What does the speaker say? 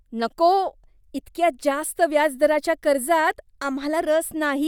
नको! इतक्या जास्त व्याजदराच्या कर्जात आम्हाला रस नाही.